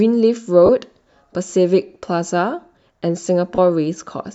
Greenleaf Road Pacific Plaza and Singapore Race Course